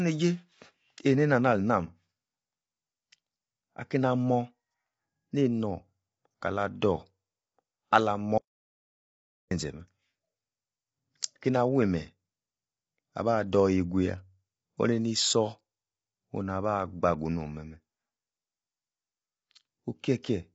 tchor-tchor-neijei, einani-nah-nah ali-nah-meh, akeina-mor nei-norh, kal-dorh, ala mor e-bah-zeh-meh keinah-wii-meyi abah-dorh-yeigu-yah oneini-sor onah' bah-gba-gu-no'm meh-meh, okie-kie,